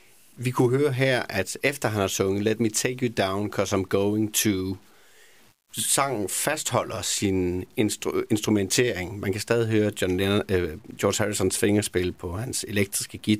Vi kunne høre her, at efter han har sunget Let me take you down, cause I'm going to, sangen fastholder sin instru- instrumentering. Man kan stadig høre John Lennon, øh, George Harrisons fingerspil på hans elektriske